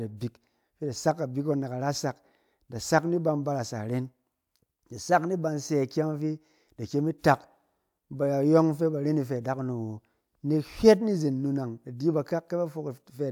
abik, fɛ a da sak kabik ngɔn na ka rasak, da sak ni ban barasa iren, da sak ni ban sɛ ikyɛng ɔng fi i da kyem itak bayɔng fɛ ba ren ifɛ adakunom awo. Nɛk hywɛt ni zen anu nang, da di bakak ke ba fok ifɛ